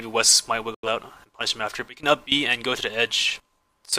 West might wiggle out and punish him after, but you can up B and go to the edge so